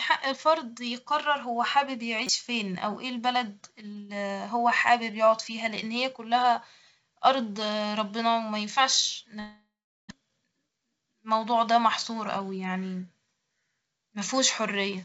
حق الفرد يقرر هو حابب يعيش فين ، أو اي البلد الل هو حابب يقعد فيها لإن هي كلها أرض ربنا ومينفعش الموضوع ده محصور أوى يعني مفهوش حرية